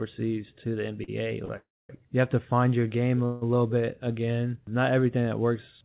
overseas to the NBA. Like you have to find your game a little bit again. Not everything that works